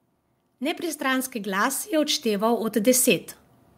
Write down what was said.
Nepristranski glas je odšteval od deset.